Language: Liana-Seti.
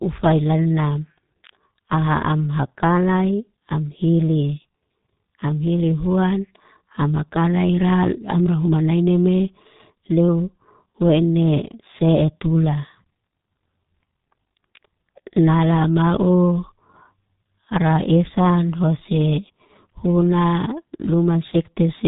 ufai lanam, aa ham hakalay, am hili. Am hili huan, ham hakailaira amra huma nainime, leu hue ne se etula. lalamau ara esan hose huna luma sekte